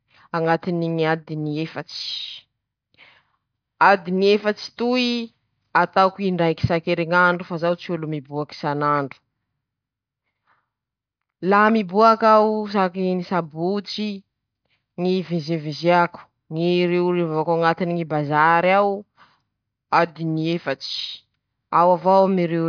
taony, ñy raiky faharoe efatsy amby roapolo tao ;zay aby ñy taon-drozy